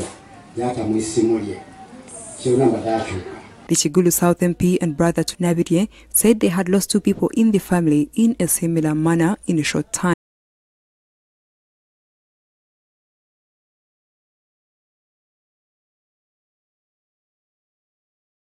yata mu essimu lye kyona nga takyuka The Kigulu South MP and brother to Nabirye said they had lost two people in the family in a similar manner in a short time.